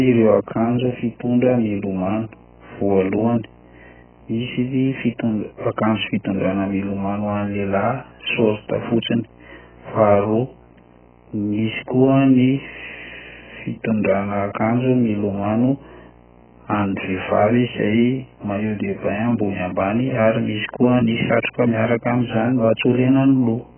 ireo akanjo fitondra milomano: voalohany, misy ny fitondra- akanjo fitondrana milomano ho an'ny lehilahy sôrta fotsiny; faharoa, misy koa ny f fitondrana akanjo milomano an'ny vehivavy zay maillot de bain ambony ambany ary misy koa ny satroka miaraka amin'izany mba tsy ho lena ny loha.